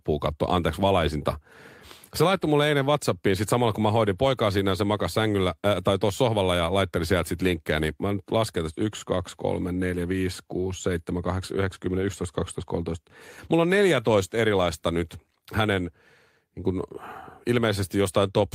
katsoa, anteeksi valaisinta se laittoi mulle eilen Whatsappiin, sit samalla kun mä hoidin poikaa siinä, se makas sängyllä, äh, tai tuossa sohvalla ja laitteli sieltä sit linkkejä, niin mä nyt lasken tästä 1, 2, 3, 4, 5, 6, 7, 8, 9, 10, 11, 12, 13. Mulla on 14 erilaista nyt hänen niin kun, ilmeisesti jostain top